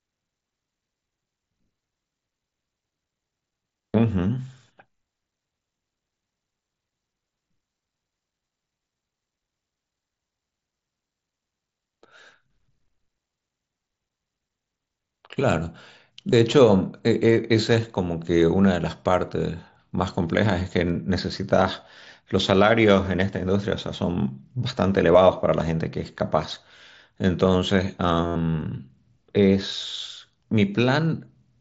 ujú, Claro. De hecho, e- e- esa es como que una de las partes más complejas, es que necesitas, los salarios en esta industria, o sea, son bastante elevados para la gente que es capaz. Entonces, am, es, mi plan